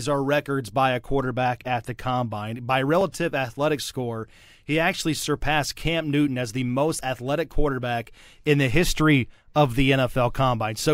are records by a quarterback at the combine. By relative athletic score, he actually surpassed Cam Newton as the most athletic quarterback in the history of the NFL combine. So